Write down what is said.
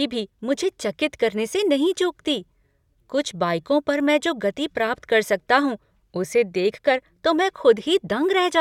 भी मुझे चकित करने से नहीं चूकती। कुछ बाइकों पर मैं जो गति प्राप्त कर सकता हूँ उसे देखकर तो मैं खुद ही दंग रह